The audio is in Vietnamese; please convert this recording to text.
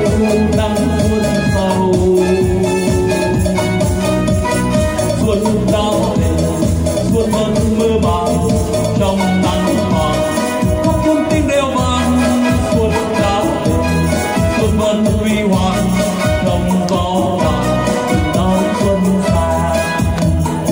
One.